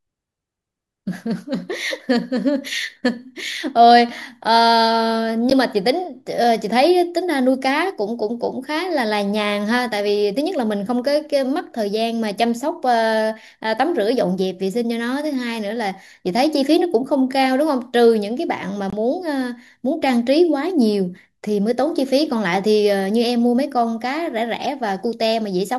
ôi ờ, nhưng mà chị tính ờ, chị thấy tính ra nuôi cá cũng cũng cũng khá là là nhàn ha tại vì thứ nhất là mình không có cái mất thời gian mà chăm sóc ờ, à, tắm rửa dọn dẹp vệ sinh cho nó thứ hai nữa là chị thấy chi phí nó cũng không cao đúng không trừ những cái bạn mà muốn ờ, muốn trang trí quá nhiều thì mới tốn chi phí còn lại thì ờ, như em mua mấy con cá rẻ rẻ và cute mà dễ sống